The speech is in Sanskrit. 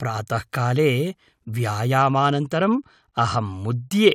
प्रातःकाले व्यायामानन्तरं अहं मुद्ये।